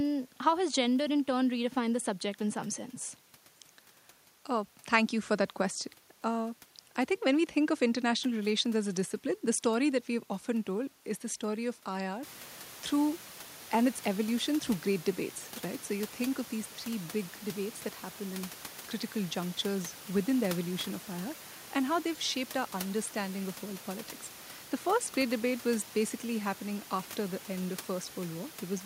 And how has gender in turn redefined the subject in some sense? Oh, thank you for that question. Uh, I think when we think of international relations as a discipline, the story that we have often told is the story of IR through and its evolution through great debates, right? So you think of these three big debates that happened in critical junctures within the evolution of IR and how they've shaped our understanding of world politics. The first great debate was basically happening after the end of First World War. It was